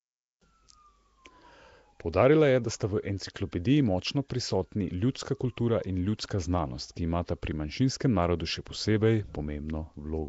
Poudarila je, da sta v enciklopediji močno prisotni ljudska kultura in ljudska znanost, ki imata pri manjšinskem narodu še posebej pomembno vlogo.